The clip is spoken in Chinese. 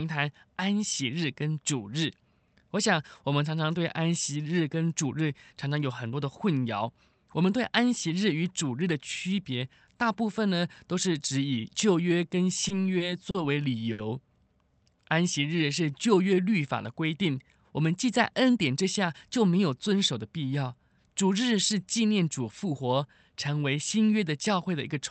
一谈安息日跟主日。我想，我们常常对安息日跟主日常常有很多的混淆。我们对安息日与主日的区别，大部分呢都是只以旧约跟新约作为理由。安息日是旧约律法的规定，我们既在恩典之下，就没有遵守的必要。主日是纪念主复活、成为新约的教会的一个